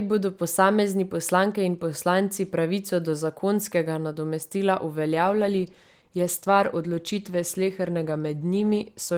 bodo posamezni poslanke in poslanci pravico do zakonskega nadomestila uveljavljali, je stvar odločitve slehernega med njimi, so